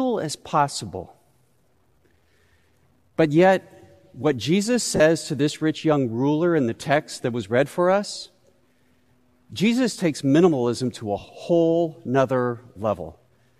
as possible but yet, what Jesus says to this rich young ruler in the text that was read for us, Jesus takes minimalism to a whole nother level.